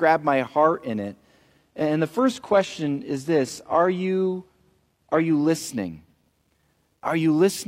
grabbed my heart in it. And the first question is this Are you are you listening? Are you